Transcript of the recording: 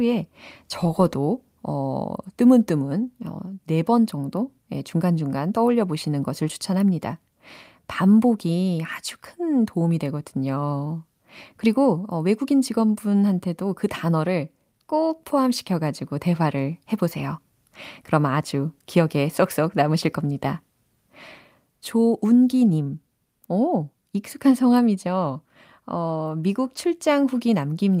하루에 적어도, 어, 뜨문뜨문, 어, 네 번 정도, 예, 중간중간 떠올려 보시는 것을 추천합니다. 반복이 아주 큰 도움이 되거든요. 그리고, 어, 외국인 직원분한테도 그 단어를 꼭 포함시켜가지고 대화를 해보세요. 그럼 아주 기억에 쏙쏙 남으실 겁니다. 조운기님. 오, 익숙한 성함이죠. 어, 미국 출장 후기